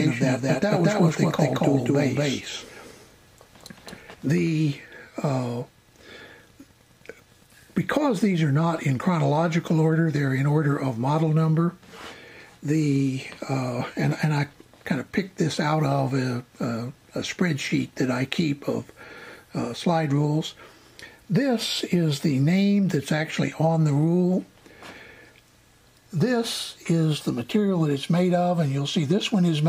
of that, but that was what they called dual base. The uh, because these are not in chronological order, they're in order of model number. The uh, and and I kind of picked this out of a, a, a spreadsheet that I keep of uh, slide rules. This is the name that's actually on the rule. This is the material that it's made of, and you'll see this one is